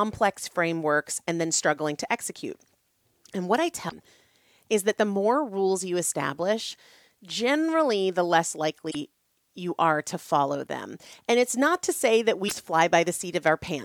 complex frameworks and then struggling to execute. And what I tell them is that the more rules you establish, generally the less likely you are to follow them. And it's not to say that we just fly by the seat of our pants,